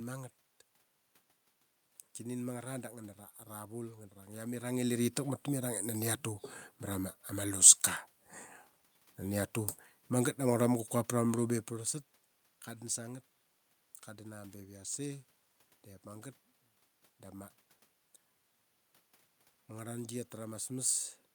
magat ki nin mangra da ngan ravul ngana ra nglamirang ee lira qi takmat tamirang ip nani qiatu marama luska nani qia tu. Dap ma ngarl mama dii qa qual prama marlu ba varlsat da katdan ba yasi. Magat dama ngarnangi qialtrama asmas